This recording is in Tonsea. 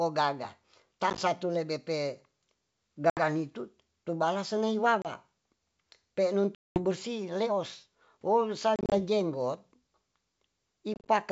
oh gaga tan satu lebe pe gaga ni tu tu balas senei wawa pe non tu mabesi le os won salean jenggot ipaka